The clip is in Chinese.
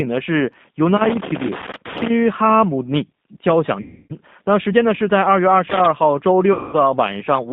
呢是 United p i h a m u n i 交响那时间呢是在二月二十二号周六的晚上